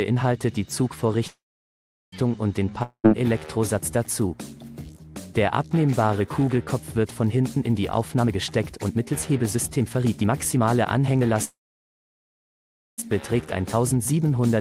beinhaltet die Zugvorrichtung und den passenden Elektrosatz dazu. Der abnehmbare Kugelkopf wird von hinten in die Aufnahme gesteckt und mittels Hebelsystem verriet. Die maximale Anhängelast beträgt 1700